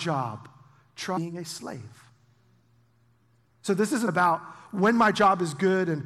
job. Try being a slave. So, this isn't about when my job is good and